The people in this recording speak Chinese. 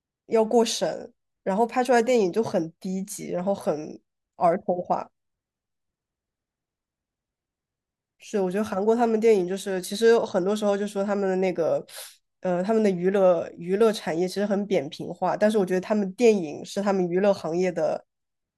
要过审，然后拍出来电影就很低级，然后很儿童化。是，我觉得韩国他们电影就是，其实很多时候就说他们的那个，呃，他们的娱乐娱乐产业其实很扁平化，但是我觉得他们电影是他们娱乐行业的，